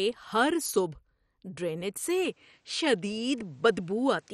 ہر صبح ڈرینیج سے شدید بدبو آتی